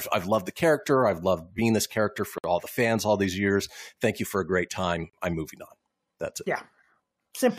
I've loved the character. I've loved being this character for all the fans all these years. Thank you for a great time. I'm moving on. That's it. Yeah. Simple.